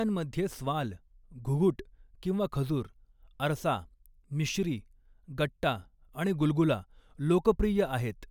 मिठायांमध्ये स्वाल, घुघुट किंवा खजूर, अर्सा, मिश्री, गट्टा आणि गुलगुला लोकप्रिय आहेत.